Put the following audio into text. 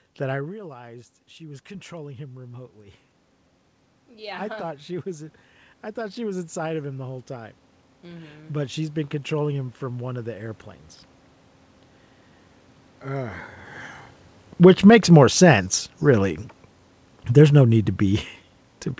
that I realized she was controlling him remotely. Yeah. I thought she was I thought she was inside of him the whole time. Mm-hmm. But she's been controlling him from one of the airplanes. Uh, which makes more sense, really. There's no need to be to be